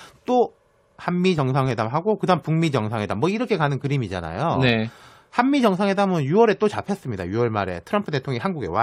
또 한미 정상회담 하고 그다음 북미 정상회담 뭐 이렇게 가는 그림이잖아요. 네. 한미 정상회담은 6월에 또 잡혔습니다. 6월 말에 트럼프 대통령이 한국에